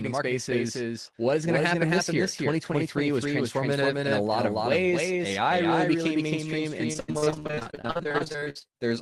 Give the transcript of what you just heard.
the marketing space is what is going to happen this year? 2023 was transformative in a lot of ways. AI really became mainstream in some ways, but not in others there's